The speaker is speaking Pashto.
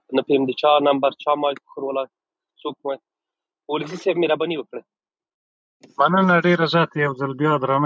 نه پېم دي چا نمبر چا ما خرولا څوک مو ولسی صاحب مهرباني وکړه مننه ډیره زیات یو ځل بیا درنښت